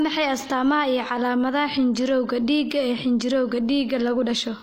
maxay astamaha iyo calaamadaha xinjirowga dhiigga ee xinjirowga dhiigga, lagu dhasho?